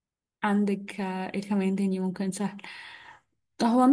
عندك آه، ايه كمان تاني ممكن سهل هو مين